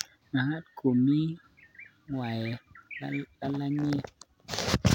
Magat ko mii ng'weny lalangiet